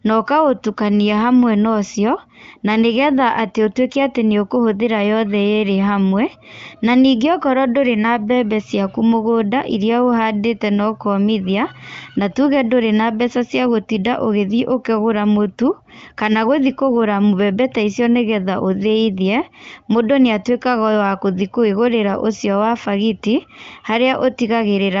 na ũkaũtukania hamwe na ũcio, na nĩgetha atĩ ũtuĩke atĩ nĩ ũkũhũthĩra yothe yeerĩ hamwe. Na ningĩ okorwo ndũrĩ na mbembe ciaku mũgũnda irĩa ũhandĩte na ũkomithia, na tuge ndũrĩ na mbeca cia gũtinda ũgĩthi ũkĩgũra mũtu, kana gũthi kũgũra mbembe ta icio nĩgetha ũthĩithie, mũndũ nĩ atuĩkaga o wa gũthi kwĩgũrĩra ũcio wa bagiti, harĩa ũtigagĩrĩra